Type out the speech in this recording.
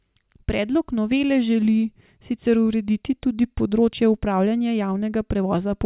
Predlog novele želi sicer urediti tudi področje upravljanja javnega prevoza